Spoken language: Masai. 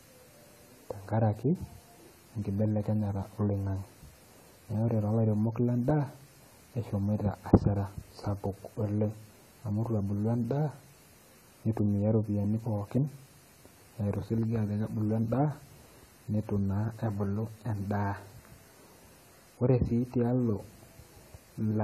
tengaraki enkibelekenyata eloing'ang'e, naa ore taa ilairemok lee indaa eshomo asara sapuk oleng amu etu ebulu endaa, neitumiya iropiyiani pookin arashu neitu ebulu endaa, netu naa ebulu endaa, ore si tealo